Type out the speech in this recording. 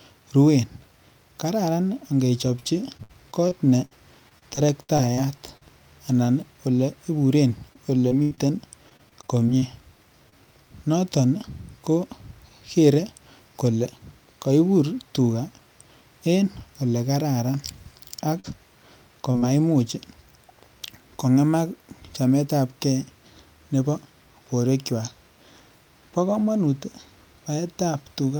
ruen kararan ngechobji kot ne terektayat ana iburen ole miten komie noton ii ko keree kole koibur tuga en ole kararan ak komaimuch kongemak chametab gee nebo borwekwak. Bo komonut baetab tuga